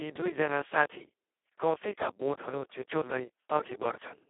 यी दुईजना साथी कफीका बोटहरू छिचोल्दै अघि बढ्छन्।